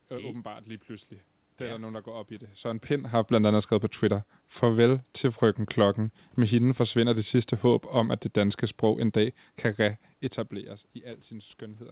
Det... Åbenbart lige pludselig. Det er ja. der nogen, der går op i det. Søren Pind har blandt andet skrevet på Twitter, farvel til frøken klokken. Med hende forsvinder det sidste håb om, at det danske sprog en dag kan reetableres i al sin skønhed